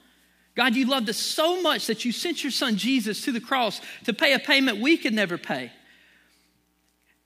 God, you loved us so much that you sent your son Jesus to the cross to pay a payment we could never pay.